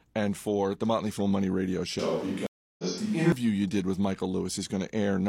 and for the Motley Fool Money radio show because the interview you did with Michael Lewis is going to air not